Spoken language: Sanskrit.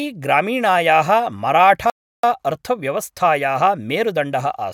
ग्रामीणायाः मराठाअर्थव्यवस्थायाः मेरुदण्डः